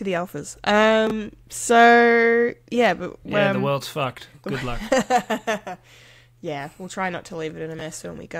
the alphas. Um. So yeah, but yeah, the um, world's fucked. Good luck. yeah, we'll try not to leave it in a mess when we go.